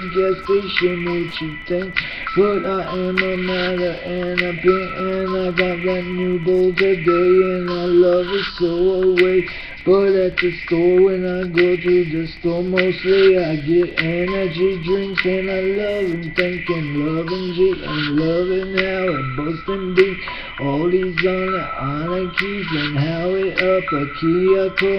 gas station what you think But I am a matter and I pink And I got that new bowl today And I love it so awake. But at the store, when I go to the store, mostly I get energy drinks and I love and thinking loving love and loving how it busting beat. All these on the honor keys and how it up a Kia